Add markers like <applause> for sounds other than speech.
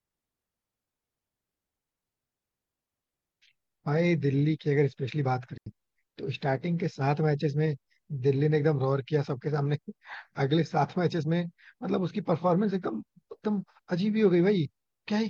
भाई दिल्ली की अगर स्पेशली बात करें तो स्टार्टिंग के सात मैचेस में दिल्ली ने एकदम रोर किया सबके सामने <laughs> अगले सात मैचेस में मतलब उसकी परफॉर्मेंस एकदम एकदम अजीब ही हो गई भाई क्या ही